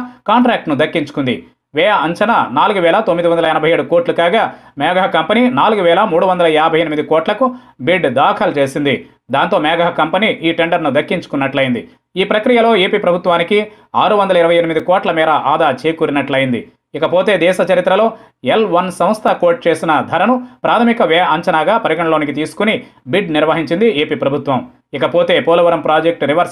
కాంట్రాక్ట్ను దక్కించుకుంది వే అంచనా నాలుగు వేల తొమ్మిది వందల ఎనభై ఏడు కోట్లు కాగా మేఘా కంపెనీ నాలుగు వేల మూడు వందల యాభై ఎనిమిది కోట్లకు బిడ్ దాఖలు చేసింది దాంతో మేఘా కంపెనీ ఈ టెండర్ను దక్కించుకున్నట్లయింది ఈ ప్రక్రియలో ఏపీ ప్రభుత్వానికి ఆరు వందల ఇరవై ఎనిమిది కోట్ల మేర ఆదా చేకూరినట్లయింది ఇకపోతే దేశ చరిత్రలో ఎల్ వన్ సంస్థ కోట్ చేసిన ధరను ప్రాథమిక వ్యయ అంచనాగా పరిగణలోనికి తీసుకుని బిడ్ నిర్వహించింది ఏపీ ప్రభుత్వం ఇకపోతే పోలవరం ప్రాజెక్టు రివర్స్